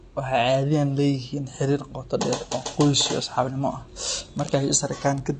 waxay caadiyan leeyihiin xiriir qoto dheer oo qoys iyo asxaabnimo ah, marka ay is arkaan kadib